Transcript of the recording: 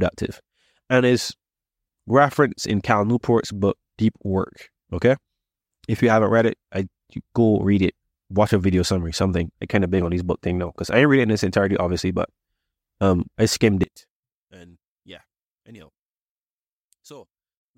productive. And is referenced in Cal Newport's book, Deep Work, okay? If you haven't read it, I go read it watch a video summary, something. I kind of big on this book thing though, because I ain't in this entirety, obviously, but um, I skimmed it, and yeah. Anyhow, so